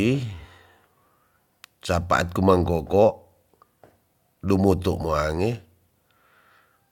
capat kumang koko dumutu mo ange